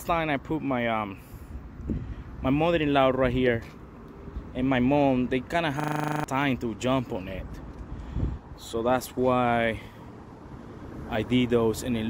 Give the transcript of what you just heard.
line I put my um my mother-in-law right here and my mom they kind of have time to jump on it so that's why I did those and it